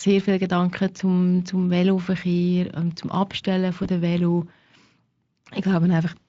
sehr viele Gedanken zum, zum Veloverkehr, ähm, zum Abstellen von der Velo. Ich glaube einfach,